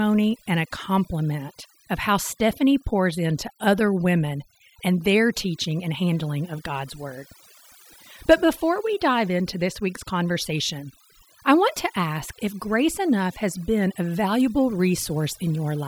and a compliment of how Stephanie pours into other women and their teaching and handling of God's Word. But before we dive into this week's conversation, I want to ask if Grace Enough has been a valuable resource in your